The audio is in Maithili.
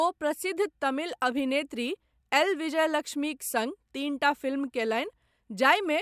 ओ प्रसिद्ध तमिल अभिनेत्री एल. विजयलक्ष्मीक सङ्ग तीनटा फिल्म कयलनि जाहिमे